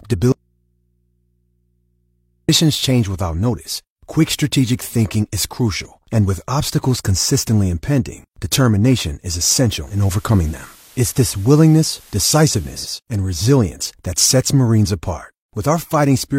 adaptability conditions change without notice, quick strategic thinking is crucial. And with obstacles consistently impending, determination is essential in overcoming them. It's this willingness, decisiveness, and resilience that sets Marines apart. With our fighting spirit,